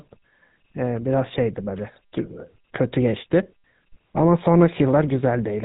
e, biraz şeydi böyle c- kötü geçti. Ama sonraki yıllar güzeldi,